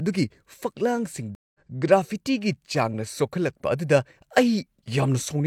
ꯑꯗꯨꯒꯤ ꯐꯛꯂꯥꯡꯁꯤꯡꯗ ꯒ꯭ꯔꯥꯐꯤꯇꯤꯒꯤ ꯆꯥꯡꯅ ꯁꯣꯛꯍꯜꯂꯛꯄ ꯑꯗꯨꯗ ꯑꯩ ꯌꯥꯝꯅ